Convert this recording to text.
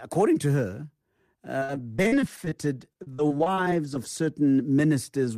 according to her, uh, benefited the wives of certain ministers